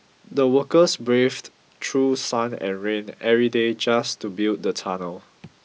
the workers braved through sun and rain every day just to build the tunnel